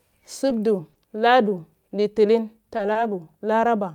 Subdue, ldu, litilin, talagu, laraba,